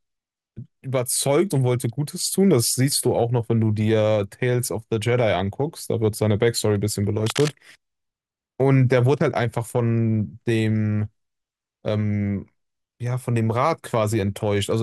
überzeugt und wollte Gutes tun. Das siehst du auch noch, wenn du dir Tales of the Jedi anguckst. Da wird seine Backstory ein bisschen beleuchtet. Und der wurde halt einfach von dem, ähm, ja, von dem Rat quasi enttäuscht. Also